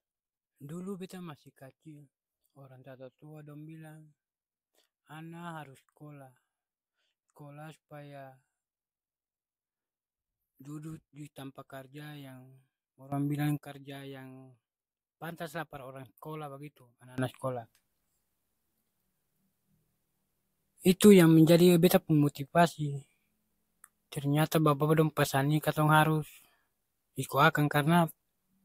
Dulu beta masih kacil. Orang tatatua dong bilang, ana harus skolah, skolah supaya dudu di tampa karja yang orang bilang karja yang pantas lah par orang skolah bagitu, anana skolah. Itu yang menjadi beta pung motipasi. Ternyata bapa bapa dong pesan ini katong harus iko akang karna